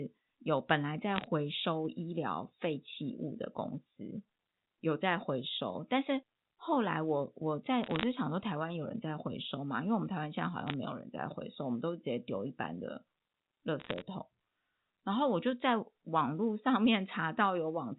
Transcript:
有本来在回收医疗废弃物的公司有在回收，但是后来我我在我就想说台湾有人在回收嘛，因为我们台湾现在好像没有人在回收，我们都直接丢一般的垃圾桶。然后我就在网络上面查到有网